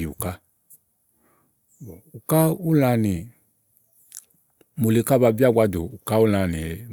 ùkà. uká úlãnì, mòole ká ba bi ábua dò ukà ulãnì èle